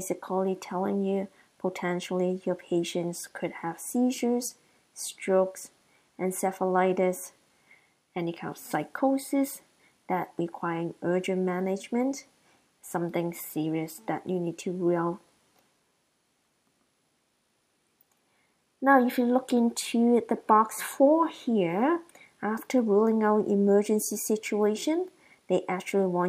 basically telling you potentially your patients could have seizures, strokes, encephalitis, any kind of psychosis that requiring urgent management, something serious that you need to real. Now if you look into the box 4 here, after ruling out emergency situation, they actually want